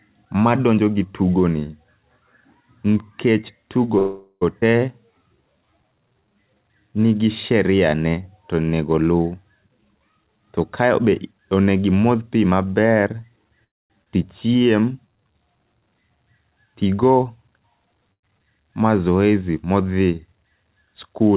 ma donjo gi tugo ni. Nkech tugo te nigi sheria ne tonego lu, to kae be onegi modh pi maber, tichiem, tigo mazoezi modhi skul.